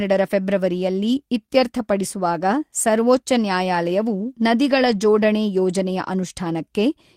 ಫೆಬ್ರವರಿಯಲ್ಲಿ ಇತ್ಯರ್ಥಪಡಿಸುವಾಗ, ಸರ್ವೋಚ್ಚ ನ್ಯಾಯಾಲಯವು ನದಿಗಳ ಜೋಡಣೆ ಯೋಜನೆಯ ಅನುಷ್ಠಾನಕ್ಕೆ